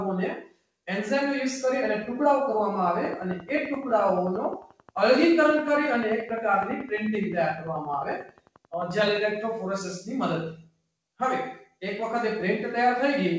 ભાગોને એન્ઝાઇમનો યુઝ કરી અને ટુકડાઓ કરવામાં આવે અને એ ટુકડાઓનો અલગીકરણ કરી અને એક પ્રકારની પ્રિન્ટિંગ તૈયાર કરવામાં આવે જ્યારે ઇલેક્ટ્રોફોરેસિસની મદદથી હવે એક વખત એ પ્રિન્ટ તૈયાર થઈ ગઈ